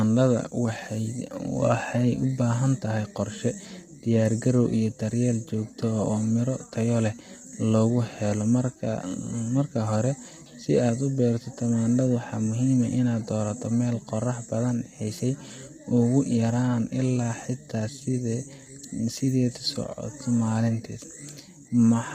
tamaandhada waxay u baahan tahay qorshe, diyaar-garow, iyo daryeel joogto ah si miro tayo leh loogu helo. Marka hore, si aad u beerto tamaandho, waxaa muhiim ah in aad doorato meel qorax badan heshay ugu yaraan lix ilaa sideed saacadood maalintii, maxaa